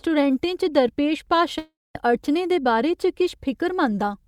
रैस्टोरैंटें च दरपेश भाशा दियें अड़चनें दे बारे च किश फिकरमंद आं।